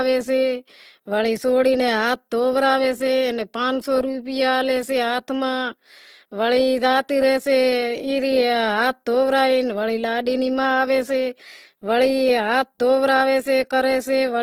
آوے سے وڑے سوڑی ناں ہاتھ دھووراسے ان پانس سو روپیا ڈیسے ہاتھ ماں وڑی زاتی ریسے ہاتھ دھوراسے وڑی لاڈی نی ما آویسے وڑی ہاتھ دھوراسے کرے سے وڑی